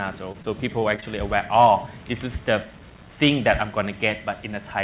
tonato. So people are actually aware, oh, this is the thing that I'm going to get, but in a Thai